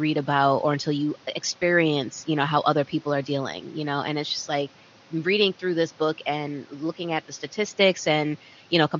read about or until you uh, experience you know how other people are dealing you know and it's just like reading through this book and looking at the statistics and you know